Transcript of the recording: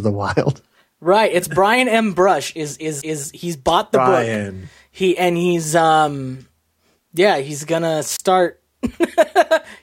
the wild. Right, it's Brian M. Brush is is he's bought the Brian. book. He and he's um yeah he's gonna start